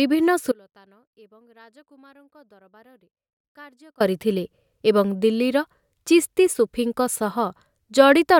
ବିଭିନ୍ନ କରିଥିଲେ, ଏବଂ ଦିଲ୍ଲୀର ଚିସ୍ତି ସୁଫିଙ୍କ ସହ ଜଡ଼ିତ